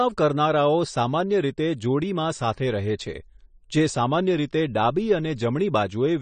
કરનારાઓ સામાન્ય રીતે જોડીમાં સાથે રહે છે, જે સામાન્ય રીતે ડાબી અને જમણી બાજુએ